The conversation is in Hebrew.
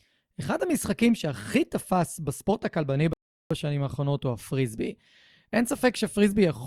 אחד המשחקים שהכי תפס בספורט הכלבני בשנים האחרונות הוא הפריסבי. אין ספק שפריסבי